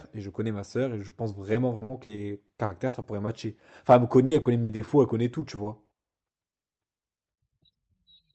et je connais ma sœur, et je pense vraiment, vraiment que les caractères, ça pourrait matcher. Enfin, elle me connaît, elle connaît mes défauts, elle connaît tout, tu vois.